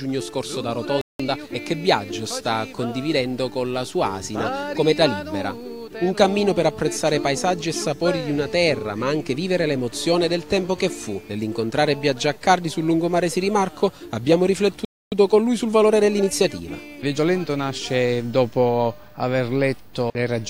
giugno scorso da Rotonda e che Biagio sta condividendo con la sua asina come età libera. Un cammino per apprezzare paesaggi e sapori di una terra, ma anche vivere l'emozione del tempo che fu. Nell'incontrare Bia Giaccardi sul lungomare Sirimarco abbiamo riflettuto con lui sul valore dell'iniziativa. Viaggio Lento nasce dopo aver letto le